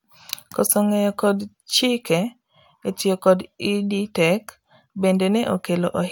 koso ng'eyo kod chike e tiyo kod EdTech bende ne okelo